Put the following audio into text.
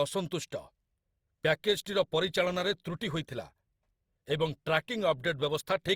ଅସନ୍ତୁଷ୍ଟ। ପ୍ୟାକେଜଟିର ପରିଚାଳନାରେ ତ୍ରୁଟି ହୋଇଥିଲା, ଏବଂ ଟ୍ରାକିଂ ଅପଡେଟ୍ ବ୍ୟବସ୍ଥା ଠିକ୍